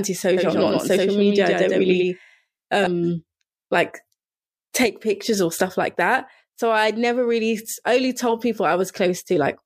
antisocial. I'm not on social media. I don't really um like take pictures or stuff like that. So I never really only told people I was close to, like